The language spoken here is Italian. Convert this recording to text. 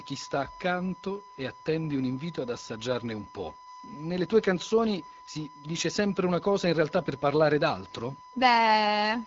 chi sta accanto e attendi un invito ad assaggiarne un po'. Nelle tue canzoni si dice sempre una cosa in realtà per parlare d'altro? Beh,